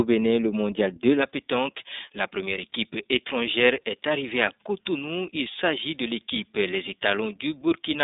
Bénin le mondial de la pétanque. La première équipe étrangère est arrivée à Cotonou. Il s'agit de l'équipe Les Étalons du Burkina